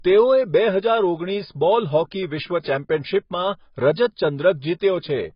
તેઓએ બે હજાર ઓગણીસ બોલ હોકી વિશ્વ ચેમ્પિયનશિપમાં રજત ચંદ્રક જીત્યો છે.